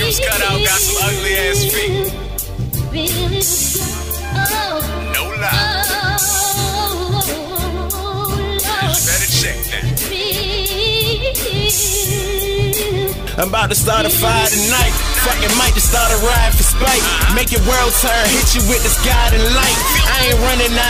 cut out got some ugly ass feet. No lie. You better check that. I'm about to start a fire tonight motherfucking mic to start a ride for spite. Make your world turn, hit you with this God and light. I ain't running, I